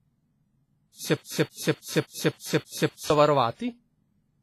Se zavarovati?